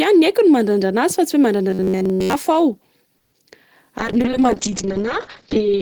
ihany no haiko ny mandrandrana azy. Fa tsy mahay mandrandrana ny an'ny hafa aho. Ary ny olona manodidina anà de